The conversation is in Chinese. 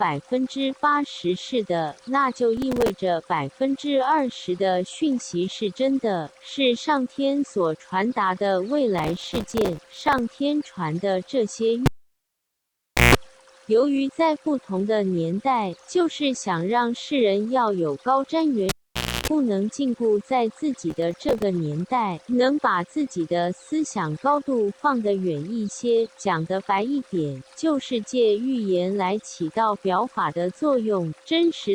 百分之八十是的？那就意味着百分之二十的讯息是真的，是上天所传达的未来事件。上天传的这些预由于在不同的年代，就是想让世人要有高瞻远不能禁锢在自己的这个年代，能把自己的思想高度放得远一些，讲得白一点，就是借预言来起到表法的作用。真实